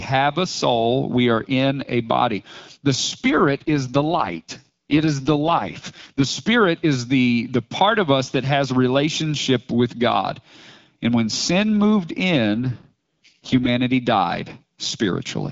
have a soul, we are in a body. The spirit is the light. It is the life. The spirit is the, the part of us that has relationship with God. And when sin moved in, humanity died spiritually.